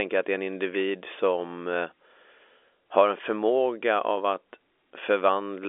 tänker att det är en individ som eh, har en förmåga av att förvandla